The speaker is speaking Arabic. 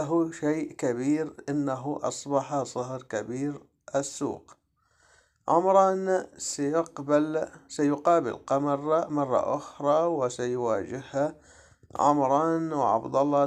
شيء كبير إنه أصبح صهر كبير السوق عمران سيقبل سيقابل قمر مرة أخرى وسيواجهها عمران وعبد الله